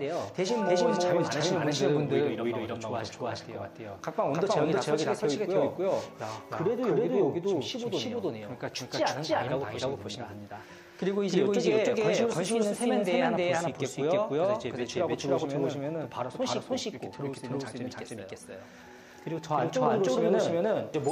한데요 대신 뭐 잠이 많으시는 분들은 오히려 이런 방을 더 좋아하실 것 같아요 각 방 온도 제어기 다 설치가 되어 있고요 야 그래도 여기도 지금 15도네요 그러니까 춥지 않은 방이라고 보시면 됩니다 그리고 이제 이쪽에 건식으로 쓸 수 있는 세면대 하나 볼 수 있겠고요 그래서 이제 매출하고 들어오시면은 또 바로 손 씻고 이렇게 들어올 수 있는 장점이 있겠어요 그리고 저 안쪽으로 들어오시면은